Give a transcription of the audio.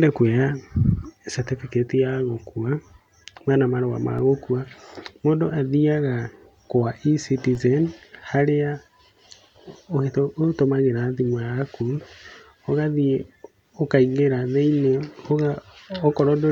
kuoya certificate ya gukua kana marua ma gũkua, mũndũ athiaga kwa E-Citizen, harĩa ũtũmagĩra thimũ yaku, ũgathiĩ ũkaingĩra thĩiniĩ, okorwo ndũrĩ